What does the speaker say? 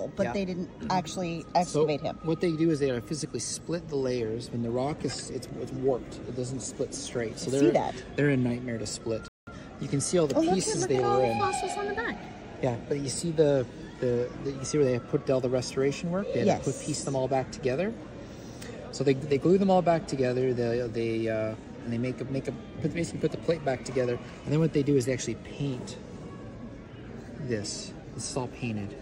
but yeah. they didn't mm-hmm. actually excavate so him. What they do is they physically split the layers. When the rock is it's, it's warped, it doesn't split straight. So I they're see that. they're a nightmare to split. You can see all the oh, pieces look at, look they at all the fossils on the back. Yeah, but you see the, the, the you see where they put all the restoration work. They yes. put, piece them all back together. So they, they glue them all back together. They they uh, and they make a, make a put, basically put the plate back together. And then what they do is they actually paint this. This is all painted,